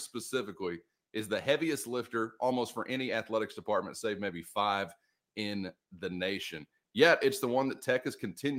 specifically is the heaviest lifter almost for any athletics department, save maybe five in the nation. Yet it's the one that Tech has continued